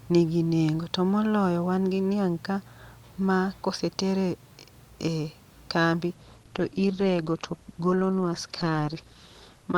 nigi nengo. To moloyo wan gi niang' ka ma koseter e ambi to irego to golonwa skari.